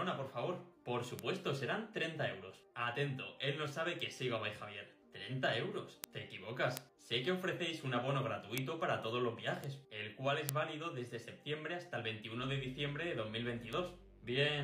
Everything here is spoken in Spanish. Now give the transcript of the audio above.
por favor. Por supuesto, serán 30 euros. Atento, él no sabe que sigo a Javier. 30 euros, te equivocas. Sé que ofrecéis un abono gratuito para todos los viajes, el cual es válido desde septiembre hasta el 21 de diciembre de 2022. Bien,